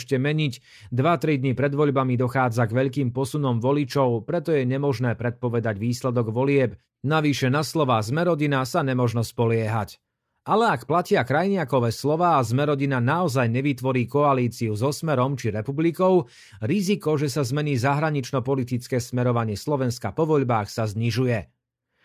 ešte meniť. 2-3 dní pred voľbami dochádza k veľkým posunom voličov, preto je nemožné predpovedať výsledok volieb. Navyše na slova Zmerodina sa nemožno spoliehať. Ale ak platia krajniakové slova a Zmerodina naozaj nevytvorí koalíciu so Smerom či republikou, riziko, že sa zmení zahranično-politické smerovanie Slovenska po voľbách sa znižuje.